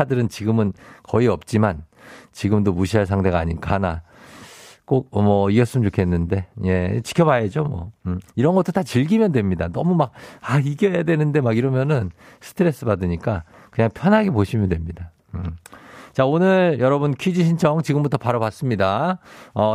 스타들은 지금은 거의 없지만, 지금도 무시할 상대가 아닌 가나. 꼭뭐이겼으면 좋겠는데 예 지켜봐야죠 뭐 음. 이런 것도 다 즐기면 됩니다 너무 막아 이겨야 되는데 막 이러면은 스트레스 받으니까 그냥 편하게 보시면 됩니다 음. 자, 오늘 여러분 퀴즈 신청 지금부터 바로 받습니다. 어,